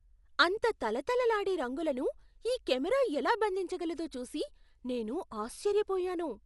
అంత తళతళలాడే రంగులను ఈ కెమెరా ఎలా బంధించగలదో చూసి నేను ఆశ్చర్యపోయాను!